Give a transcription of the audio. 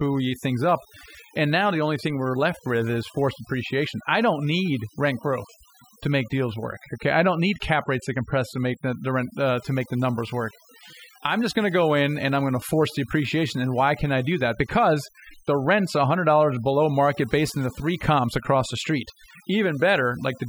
buoy things up. And now the only thing we're left with is forced appreciation. I don't need rent growth to make deals work. Okay, I don't need cap rates to compress to make the, the rent uh, to make the numbers work. I'm just going to go in and I'm going to force the appreciation. And why can I do that? Because the rent's $100 below market based on the three comps across the street. Even better, like the